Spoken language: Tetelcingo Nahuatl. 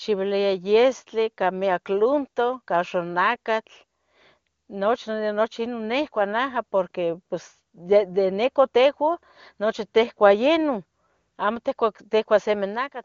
nochihchiuilia yestli ica miyac luntoh ica xonactl, nochi inon nicuah neja de inon nicua nochi tihcuah yenon. Amo ticuah simi nacatl